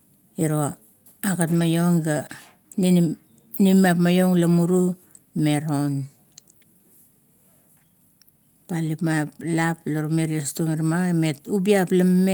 Iro gat maiong ga ninimiap maiong la muru me reun. Papuliap ma lap la rume ties irama, la ubiap la me